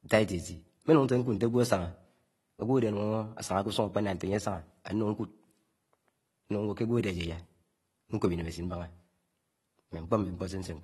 áta éti̱ eti̱ mm̱enu̱n ṉse nkud nte agw̱o asaha agwo ade ańún asaha ke usun akpenah nte anye ása̱h́a Ami nun ṇkudi nu̱m nwo ké ágwo Ade ájaiya nko̱p, iṉémechi̱t mbaha mm̱e kpó mme ḱpo̱ see nse